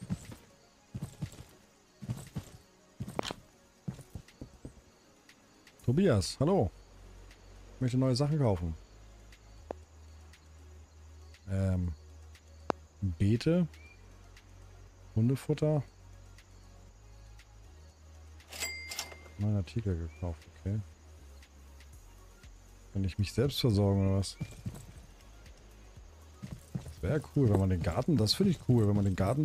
Tobias, hallo. Ich möchte neue Sachen kaufen. Ähm. Beete. Hundefutter. Neuen Artikel gekauft, okay. Kann ich mich selbst versorgen oder was? Das wäre cool, wenn man den Garten, das finde ich cool, wenn man den Garten